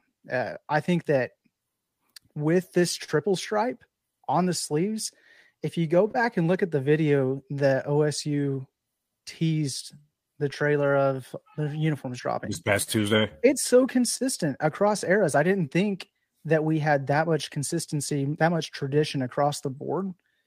Uh, I think that with this triple stripe on the sleeves, if you go back and look at the video that OSU teased the trailer of the uniforms dropping this past Tuesday, it's so consistent across eras. I didn't think that we had that much consistency, that much tradition across the board.